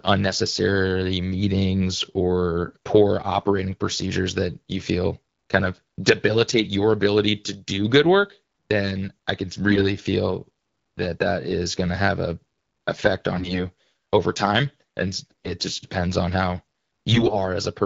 unnecessary meetings or poor operating procedures that you feel kind of debilitate your ability to do good work, then I can really feel that that is going to have a effect on you over time. And it just depends on how you are as a